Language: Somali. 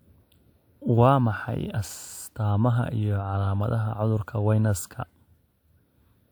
Waa maxay astamaaha iyo calaamadaha cudurka Werner's ka?